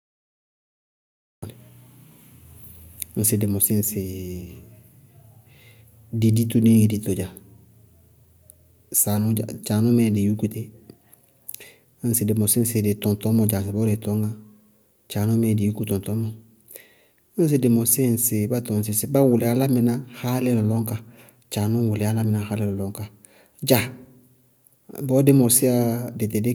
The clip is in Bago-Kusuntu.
kɔnɩ. Ñŋsɩ dɩ mɔsɩ sɩ dɩ dito nɩŋɛ ditɔ dza, tchaanʋʋ mɛɛ dɩ yúku tɩ, ñŋsɩ dɩ mɔsɩ dɩ tɔŋtɔñmɔ dza ŋsɩbɔɔ dɩɩ tɔñŋá, tchaanʋʋ mɛɛ dɩ yúku dɩ tɔŋtɔñmɔ, ñŋsɩ dɩ mɔsɩ ŋsɩ bátɔŋ sɩ bá wʋlɩ álámɩná háálɩ lɔlɔñka, tchaanʋʋ wʋlɩ álámɩná háálɩ lɔlɔñka. Tcha bɔɔ dɩ mɔsɩyá dɩtɩ dɩɩ